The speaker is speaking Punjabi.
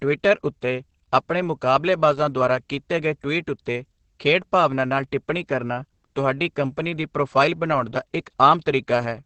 ਟਵਿੱਟਰ ਉੱਤੇ, ਆਪਣੇ ਮੁਕਾਬਲੇਬਾਜ਼ਾਂ ਦੁਆਰਾ ਕੀਤੇ ਗਏ ਟਵੀਟ ਉੱਤੇ ਖੇਡ ਭਾਵਨਾ ਨਾਲ ਟਿੱਪਣੀ ਕਰਨਾ ਤੁਹਾਡੀ ਕੰਪਨੀ ਦੀ ਪ੍ਰੋਫਾਈਲ ਬਣਾਉਣ ਦਾ ਇੱਕ ਆਮ ਤਰੀਕਾ ਹੈ।